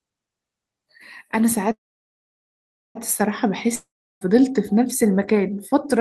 انا ساعات الصراحة بحس فضلت في نفس المكان فترة